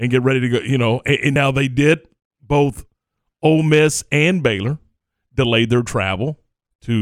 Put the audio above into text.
and get ready to go, you know. And, and, now they did both Ole Miss and Baylor delayed their travel to